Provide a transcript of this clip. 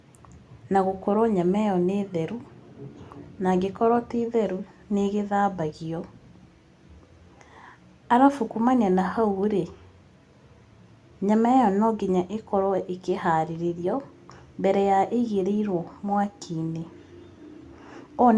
na gũkorwo nyama ĩyo nĩ theru, na angikorwo ti theru nĩ ĩgĩthambagio. arabu kuumania na hau rĩ, nyama ĩyo no nginya ĩkorwo ĩkĩhaarĩrĩrio mbere ya ĩigĩrĩirwo mawaki-inĩ. Ũguo